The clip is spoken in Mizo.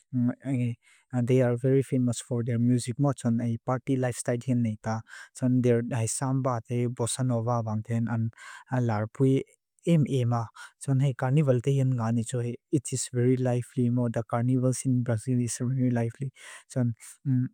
Hei, they are very famous for their music, maa tson hei, party lifestyle hyen neita. Tson their, hai samba te, bossa nova vangten, an larpui em ema. Tson hei, carnival te hyen ngani cho hei, it is very lively mo, the carnivals in Brazil is very lively. Tson,